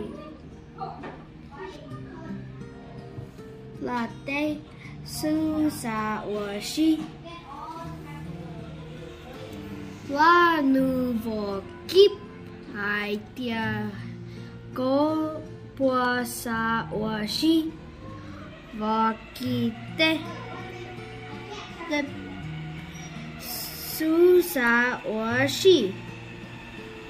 Là Susa xưng xà của she. Là nu vô kíp hai tia có she. Và tê. 跟苏萨俄西。